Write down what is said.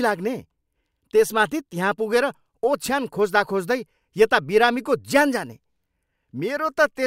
लाग्ने, त्यसमाथि त्यहाँ पुगेर ओछ्यान खोज्दाखोज्दै यता बिरामीको ज्यान जाने! मेरो त त्यस